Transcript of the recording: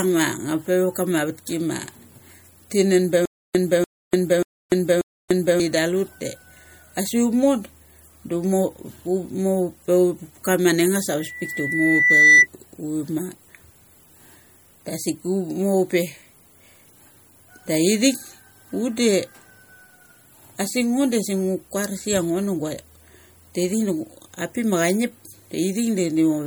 bung ma ka ma vat ki ma ti nun be da in da thana da su ut da chule da asik umor da umor pa va ka ma nge ng ngas ava chaspik da upe uthi ma dasik umo upe. Da ithik ude asik ngo du ngu kuaras ia ngo du guo ta thik da a pik ma changip da ithik dai ni